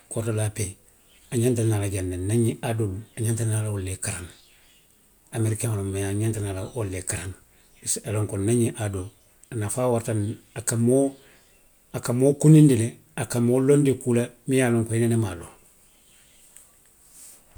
koori de la pee, a ňanta naa la jaŋ ne, nna ňiŋ aadoolu, a ňanta naa la wolu le karaŋ na. Amerikeŋo loŋ mee a ňanta naa la wolu le karaŋ na. I se a loŋ ko nna ňiŋ aadoolu, a nafaa warata le, a ka moo, a ka moo kuninndi le, a ka moo lonndi kuu la miŋ ye a loŋ i nene maŋ a loŋ.